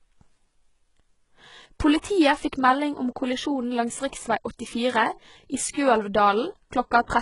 Politiet fikk melding om kollisjonen langs riksvei 84 i Skøelvdalen klokka